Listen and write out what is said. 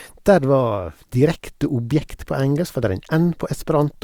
Der det var direkte objekt på engelsk, var der en n på esperanto.